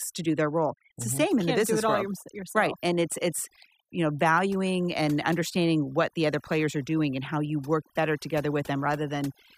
yeah. to do their role. It's mm-hmm. the same in the business world, right? And it's it's you know valuing and understanding what the other players are doing and how you work better together with them rather than